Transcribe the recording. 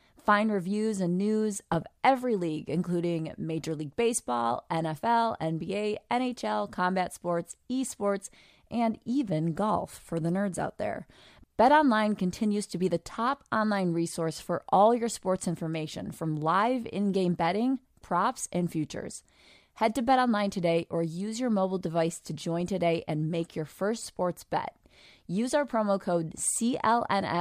Find reviews and news of every league, including Major League Baseball, NFL, NBA, NHL, combat sports, esports, and even golf for the nerds out there. BetOnline continues to be the top online resource for all your sports information from live in game betting, props, and futures. Head to BetOnline today or use your mobile device to join today and make your first sports bet. Use our promo code CLNS50